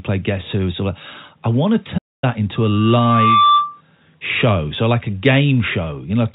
play Guess Who. So I want to turn that into a live show. So, like a game show, you know, like